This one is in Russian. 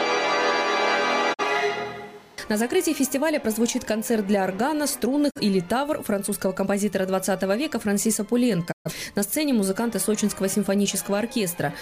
На закрытии фестиваля прозвучит концерт для органа, струнных и литавр французского композитора 20 века Франсиса Пуленко. На сцене музыканты Сочинского симфонического оркестра.